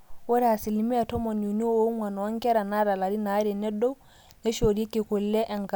ore asilimia tomoniuni oong'wan oonkera naata ilarin aare nedou neishorieki kule